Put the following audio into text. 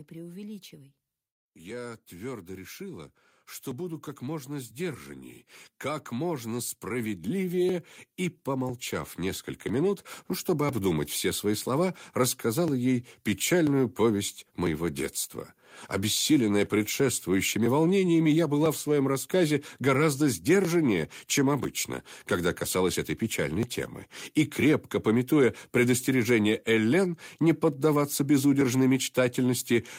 преувеличивай. Я твердо решила, что буду как можно сдержанней, как можно справедливее, и, помолчав несколько минут, ну, чтобы обдумать все свои слова, рассказала ей печальную повесть моего детства. Обессиленная предшествующими волнениями, я была в своем рассказе гораздо сдержаннее, чем обычно, когда касалась этой печальной темы. И крепко пометуя предостережение Эллен не поддаваться безудержной мечтательности,